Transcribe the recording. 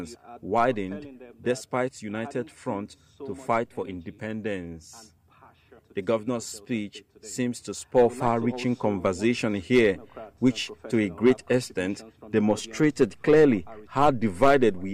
widened despite United Front to fight for independence. The governor's speech seems to spur far-reaching conversation here, which, to a great extent, demonstrated clearly how divided we